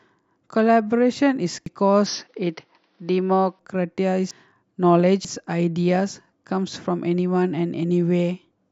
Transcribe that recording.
collaboration is because it democratises knowledge lets ideas comes from anyone and anywhere